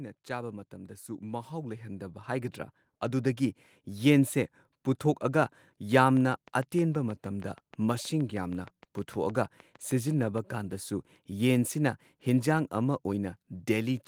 ꯆꯥꯕ ꯃꯇꯝꯗꯁꯨ ꯃꯍꯥꯎ ꯂꯩꯍꯟꯗꯕ ꯍꯥꯏꯒꯗ꯭ꯔ ꯑꯗꯨꯗꯒꯤ ꯌꯦꯟꯁꯦ ꯄꯨꯊꯣꯛꯑꯒ ꯌꯥꯝꯅ ꯑꯇꯦꯟꯕ ꯃꯇꯝꯗ ꯃꯁꯤꯡ ꯌꯥꯝꯅ ꯄꯨꯊꯣꯛꯑꯒ ꯁꯤꯖꯤꯟꯅꯕ ꯀꯥꯟꯗꯁꯨ ꯌꯦꯟꯁꯤꯅ ꯍꯤꯟꯖꯥꯡ ꯑꯃ ꯑꯣꯏꯅ ꯗꯦꯂꯤ